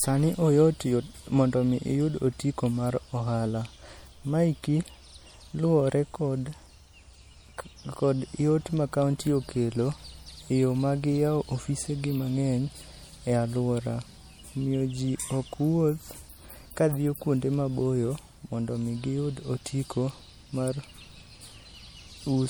sani oyot yot mondo iyud otiko mar ohala. Maeki luwore kod yot ma kaonti okelo. E yo ma giyao ofise gi mang'eny e alwora, omiyo ji ok wuoth ka dhiyo kuonde maboyo mondo mi giyud otiko mar